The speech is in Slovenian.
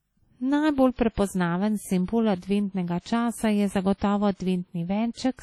Najbolj prepoznaven simbol adventnega časa je zagotovo adventni venček,